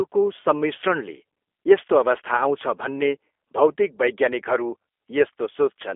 सम्रिस्रणले यस्तो अवस्था आउँछ भन्ने भौतिक वैज्ञानिकहरू यस्तो सोच्छन्।